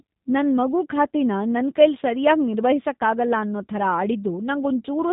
ನನ್ ಮಗು ಖಾತೆನ ನನ್ಕೈಲ್ ಸರ್ಯಾಗ್ ನಿರ್ವಹಿಸಕ್ಕಾಗಲ್ಲ ಅನ್ನೋ ಥರ ಆಡಿದ್ದು ನಂಗೊಂಚೂರೂ